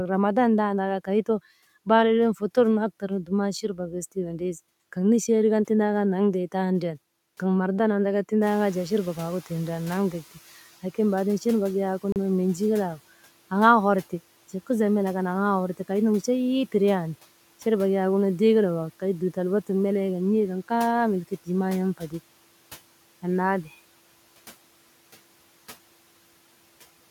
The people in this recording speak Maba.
ramadan tandaakaa, kay too bar windrin, futur nu aktar nu dum churbaa bes ti windrii kaŋ nicheerik an tindaa kaa naŋ tee taa ndriyan, kaŋ mardan an tindaa kaa chur bak wak driyan naŋ tek ti, laakin baaden churbak yak menjii kelek waagu aŋaa hor ti tii hiza melek an aŋaa hor ti kaynugu chey tidriyandi, churbak yak dee kelek wak kay duudal batun melee kan n̰ee kan kaamil tii maa yanfa ti annna ti.